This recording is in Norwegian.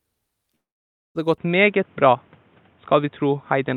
det gått meget bra, skal vi tro Heidenreich.